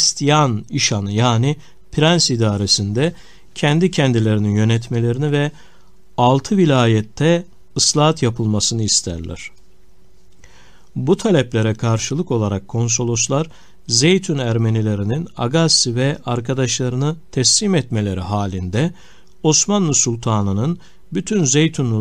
Hristiyan işanı yani prens idaresinde kendi kendilerinin yönetmelerini ve 6 vilayette ıslahat yapılmasını isterler. Bu taleplere karşılık olarak konsoloslar zeytun Ermenilerinin Agassi ve arkadaşlarını teslim etmeleri halinde Osmanlı Sultanı'nın bütün Zeytunluları